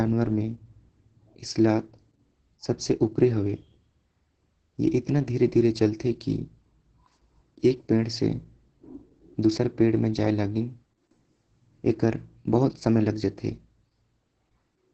जानवर में स्लॉट सबसे ऊपरी हैवे ए इतना धीरे धीरे चलते। की एक पेड़ से दुसर पेड़ म जाय लगिन एकर बहुत समय लग जाते।